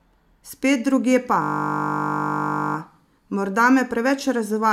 Spet drugje pa: "Morda me preveč